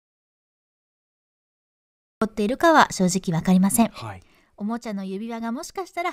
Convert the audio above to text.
っているかは正直わかりません、はい、おもちゃの指輪がもしかしたら